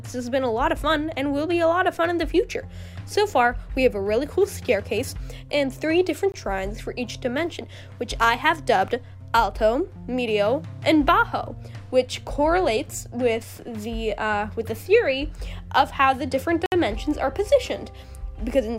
This has been a lot of fun and will be a lot of fun in the future. So far, we have a really cool staircase and three different shrines for each dimension, which I have dubbed Alto, Medio, and Bajo, which correlates with the uh, with the theory of how the different dimensions are positioned because in